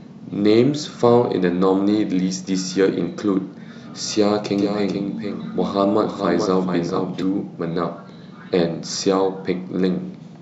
Names found in The nominees' list This Year include Seah Kian Peng Muhamad Faisal Bin Abdul Manap and Seow Peck Leng